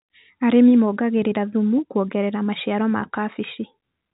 Arĩmi mongagĩrĩra thumu kwongerera maciaro ma kabeci.